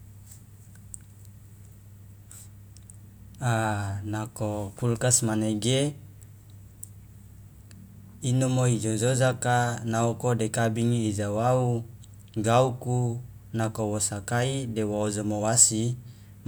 A nako kulkas manege inomo ijojojaka naoko de kabingi i jau- wau gauku nako wo sakai de wo ojomo wasi